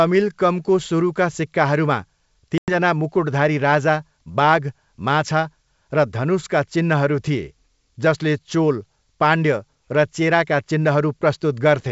तमिलकमको सुरुका सिक्काहरूमा तिनजना मुकुटधारी राजा, बाघ, माछा र धनुषका चिन्हहरू थिए, जसले चोल, पाण्ड्य र चेराका चिन्हहरू प्रस्तुत गर्थे।